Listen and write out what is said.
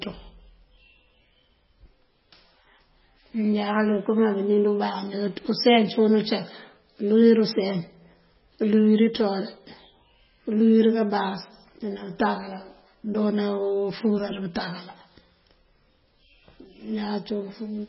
banţoŋ. Mëëya mëënkëëmáa abënim, ndëëmbandi, use ciun ucak këlúwir use, këlúwir iţúwáari këlúwir kabaas ná bëëtákála. Ţí këëndoona ufuungëreru bëëtákála iñaan